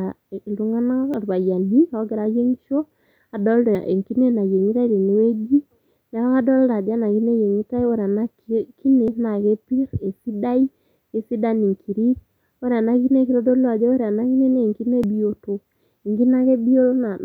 iltung'anak irpayiani ogira ayieng'isho adolta enkine nayieng'itae tenewueji neeku kadolta ajo ena kine eyieng'itae ore ena kine naa kepirr esidai isidan inkiri ore ena kine kitodolu ajo ore ena kine naa enkine bioto enkine ake bioto naa